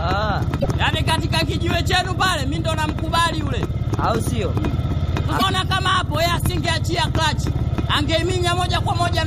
Ah. Yaani katika kijiwe chenu pale mimi ndo namkubali yule. Au sio? Sasa umeona kama hapo yeye asingeachia clutch. Angeiminya moja kwa moja